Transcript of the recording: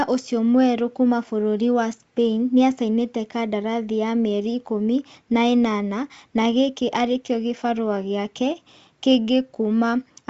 ũcio mwerũ kuma bũrũri wa Spain nĩacainite kadarathi ya mĩeri ikũmi na ĩnana, na gĩkĩ arĩkio gĩbarua gĩake kĩngi kuma